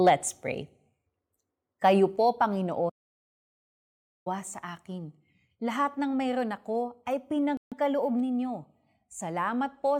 Let's pray. Kayo po, Panginoon, gawa sa akin. Lahat ng mayroon ako ay pinagkaloob ninyo. Salamat po